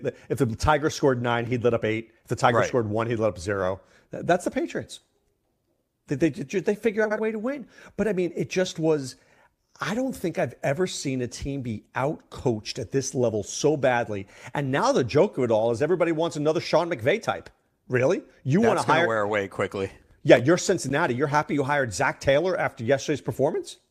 If the Tiger scored nine, he'd let up eight. If the Tiger right. scored one, he'd let up zero. That's the Patriots. They, they, they figure out a way to win. But I mean, it just was. I don't think I've ever seen a team be outcoached at this level so badly. And now the joke of it all is everybody wants another Sean McVay type. Really? You That's want to hire? Wear away quickly. Yeah, you're Cincinnati. You're happy you hired Zac Taylor after yesterday's performance?